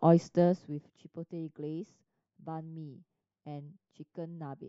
Oysters with Chipotle Glaze Banh Mi and Chigenabe